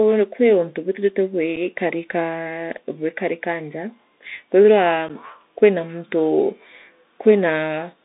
kwi untu bwithiritwe bwikarikaa bwikarika njaa kwithirwa kwira muntu kwira